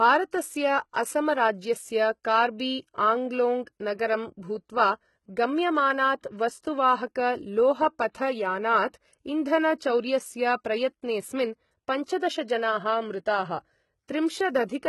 भारतस्य असम राज्यस्य कार्बी आङ्लोङ् नगरं भूत्वा गम्यमानात् वस्तुवाहक लोहपथयानात् इन्धनचौर्यस्य प्रयत्नेस्मिन् पञ्चदश जनाः मृताः, त्रिंशदधिकजनाः